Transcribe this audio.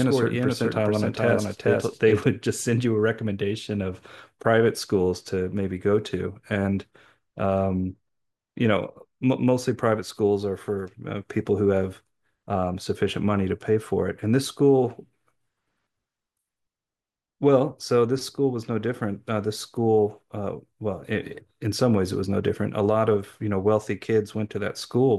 scored in a certain percentile on a test, they t- they would just send you a recommendation of private schools to maybe go to. And um, you know m mostly private schools are for uh, people who have um, sufficient money to pay for it. And this school well, so this school was no different. Uh, this school, uh, well, i in some ways, it was no different. A lot of, you know, wealthy kids went to that school,